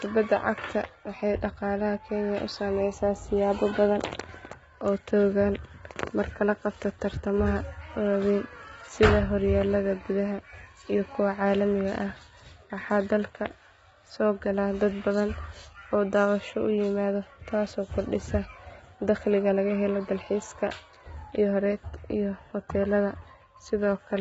Kubadda cagta waxay dhaqaalaha kenya u saameysaa siyaabo badan oo togan marka la qabto tartamada waaweyn sida horyaalada gudaha iyo kuwa caalamiga ah waxaa dalka soo gala dad badan oo daawasho u yimaada taasoo kordhisa dakhliga laga helo dalxiiska iyo hoteelada sidoo kale